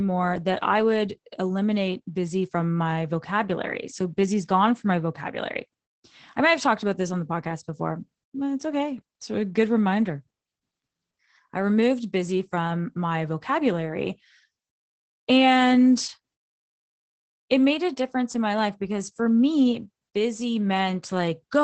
more, that I would eliminate busy from my vocabulary. So busy's gone from my vocabulary. I might have talked about this on the podcast before, but it's okay. It's a good reminder. I removed busy from my vocabulary and it made a difference in my life because for me, busy meant like go,